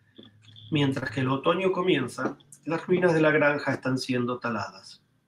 Mientras que el otoño comienza, las ruinas de la granja están siendo taladas.